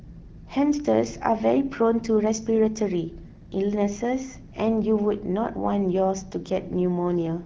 hamsters are very prone to respiratory illnesses and you would not want yours to get pneumonia